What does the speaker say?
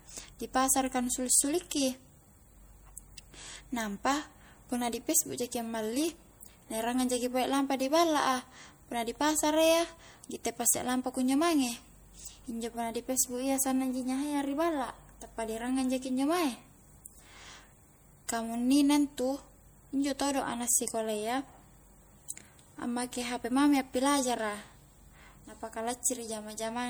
di pasara ka nu suli-sulikki nampa, punna di pesbuk jaki a malli na erangngang jaki pole lampa di balla a, punna di pasara iyya gitte pa isse lampa kunjo mange injo punna di pesbuk iya sannang ji nyahayya ri balla, tappa di erangang jaki injo mae kamunnina intu, injo todo anak sikola iya ammake hp mami appilajara na paka lacciri jaman-jamanga